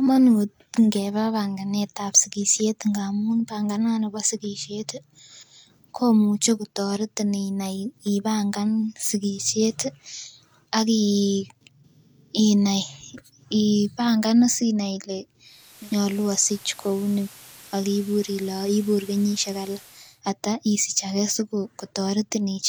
komonut ngeba banganetab sigisiet amun banganani bo sigisiet ih komuche kotoretin inai ibangan sigisiet ih ak inai ibangan is inai ile nyolu osich kouni ak ibur ile ibur kenyisiek ata sikotoretin